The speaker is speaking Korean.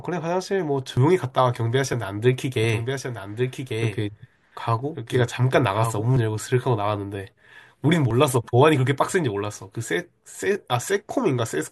그래 화장실 뭐 조용히 갔다가 경비 아저씨한테 안 들키게 이렇게 가고 걔가 잠깐 나갔어. 문 열고 스르륵 하고 나갔는데 우린 몰랐어. 보안이 그렇게 빡센지 몰랐어. 그 세, 세, 아 세콤인가 세스콤인가